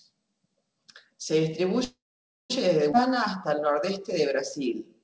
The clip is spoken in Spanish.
Se distribuye desde Guyana hasta el nordeste de Brasil.